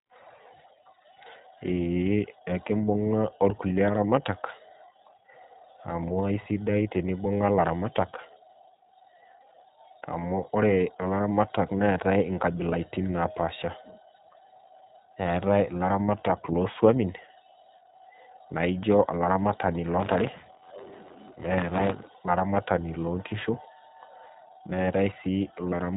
eee ekimbungaa orkulie aramatak amu kesidai teni imbunga ilaramatak amu oree ilaramatak neatai inkabialaiting napaasha eeatai ilaramatak loo swapii na ijo olaramatani loo ntare neetae ilaramatak loo nkishuu neetae sii